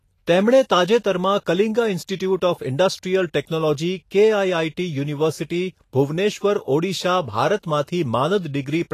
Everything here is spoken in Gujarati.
તેમણે તાજેતરમાં Kalinga institute of industrial technology KIIT university, Bhubaneswar, Odisha, ભારતમાંથી માનદ ડિગ્રી